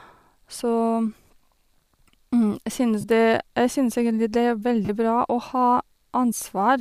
Så jeg synes det jeg synes egentlig det er veldig bra å ha ansvar.